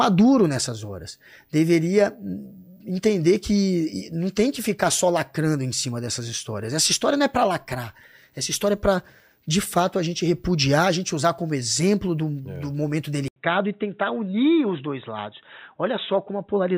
maduro nessas horas. Deveria entender que não tem que ficar só lacrando em cima dessas histórias. Essa história não é para lacrar. Essa história é para de fato a gente repudiar, a gente usar como exemplo do, é. do, momento delicado e tentar unir os dois lados. Olha só como a